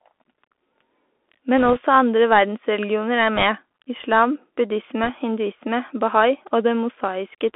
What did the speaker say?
Men også andre verdensreligioner er med - islam, buddhisme, hinduisme, bahai og det mosaiske